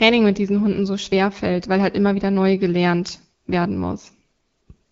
Training mit diesen Hunden so schwer fällt, weil halt immer wieder neu gelernt werden muss.